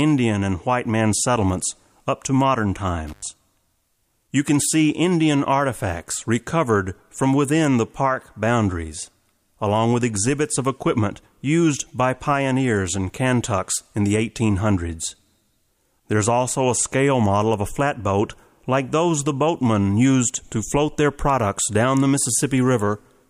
Indian and white man settlements up to modern times. You can see Indian artifacts recovered from within the park boundaries, along with exhibits of equipment used by pioneers and Kaintucks in the 1800s. There's also a scale model of a flatboat like those the boatmen used to float their products down the Mississippi River